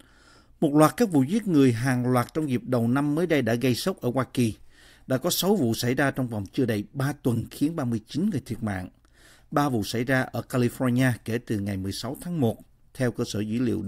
Một loạt các vụ giết người hàng loạt trong dịp đầu năm mới đây đã gây sốc ở Hoa Kỳ. Đã có 6 vụ xảy ra trong vòng chưa đầy 3 tuần khiến 39 người thiệt mạng. 3 vụ xảy ra ở California kể từ ngày 16 tháng 1, theo cơ sở dữ liệu